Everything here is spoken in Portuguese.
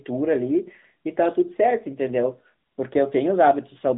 fritura ali e tá tudo certo, entendeu? Porque eu tenho os hábitos